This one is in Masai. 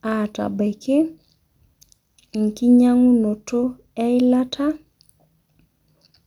aatabaiki enkinyiangunot eilata